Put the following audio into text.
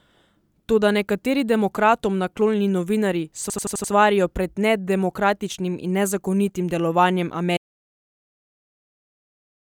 Toda nekateri demokratom naklonjeni novinarji svarijo pred nedemokratičnim in nezakonitim delovanjem